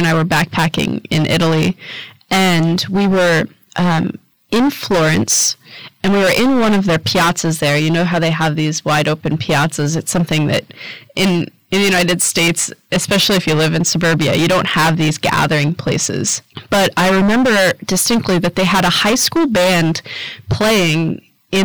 and I were backpacking in Italy, and we were um, in Florence, and we were in one of their piazzas there. You know how they have these wide open piazzas. It's something that in in the United States, especially if you live in suburbia, you don't have these gathering places. But I remember distinctly that they had a high school band playing in